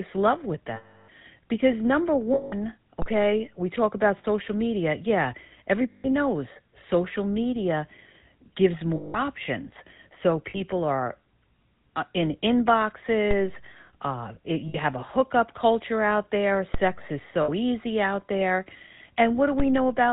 this love with them? Because number 1, okay, we talk about social media. Yeah, everybody knows social media gives more options. So people are uh, in inboxes, uh, it, you have a hookup culture out there. Sex is so easy out there. And what do we know about